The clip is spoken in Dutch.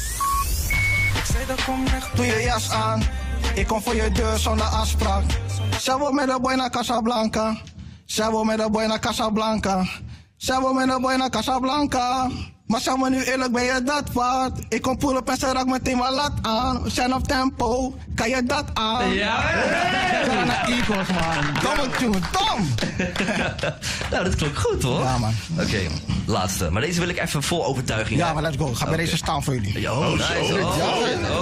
Doe je jas aan. Ik kom voor je deur zonder afspraak. Zij wil met de boy naar Casablanca. Zijn we met een boy naar Casablanca? Zijn we met een boy naar Casablanca? Maar zeg me nu eerlijk, ben je dat waard. Ik e kom pull op en ze raakt meteen wat lat aan. Zijn op tempo, kan je dat aan? Ja! gaan naar Eagles, man. Domme tune, dom! nou, dat klopt goed, hoor. Ja, man. Oké, laatste. Maar deze wil ik even vol overtuiging Ja, maar let's go. ga bij deze staan voor jullie. Yo, oh, nice. Oh, oh,